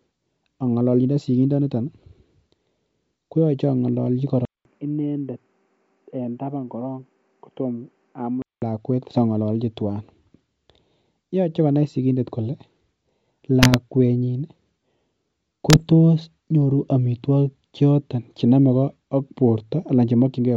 oleyacheang'alalchindo sigindoniton koyache ang'alalchi koron inendet en taban korok kotomamutu lakuet siang'alchi tuan. Lakuetnyin kotos nyoru amituakik choton chenamegei ak borta anan chenamegei ak